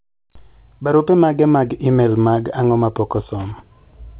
barupe mage mag email mag an'go ma pok osom